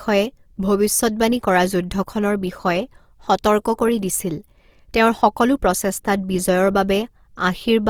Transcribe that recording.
বিষয়ে, ভৱিষ্যদ্বাণী কৰা যুদ্ধখনৰ বিষয়ে সতৰ্ক কৰি দিছিল, তেওঁৰ সকলো প্ৰচেষ্টাত বিজয়ৰ বাবে আশীৰ্বাদ